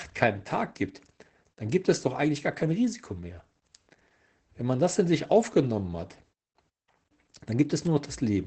keinen Tag gibt, dann gibt es doch eigentlich gar kein Risiko mehr. Wenn man das in sich aufgenommen hat, dann gibt es nur noch das Leben,